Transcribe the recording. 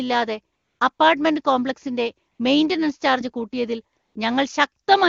ഇല്ലാതെ അപ്പാർട്ട്‌മെന്‍റ് കോമ്പ്ലക്സിന്‍റെ maintenance charge കൂട്ടിയതില്‍ ഞങ്ങള്‍ ശക്തമായിത്തന്നെ